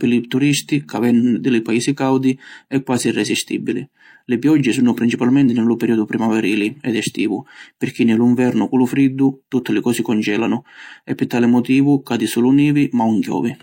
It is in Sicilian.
pi li turisti ca vennu di paisi caudi, è quasi irresistibili. Li pioggi sunnu principalmenti ni lu periodi primaverili ed estivu pirchì ni lu nvernu cu lu friddu, tutti li cosi congelanu e pi tali motivu cadi sulu nivi ma ‘un chiovi.